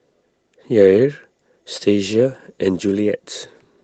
Yair Stasia and Juliet